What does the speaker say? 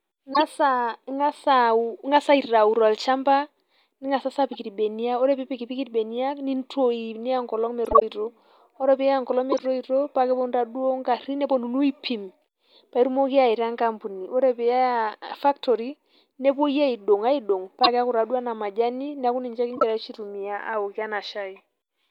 Ing'as ah Ing'as au Ing'as aitayu tolchamba ning'asing'asa apik ilbenia ore pee ipikipiki ilbenia, nintoi nayeu enkolong metoito, ore pee iyaya enkolong metoito, pakewuonu taa duo ingarin, nepuonuni aipin, petumoki awaita enkambuni, ore peeya factory newuoi aidong aidong, paa keaku taa duo ena majani, neaku ninche kigira oshi aitumia aokie anaa shai.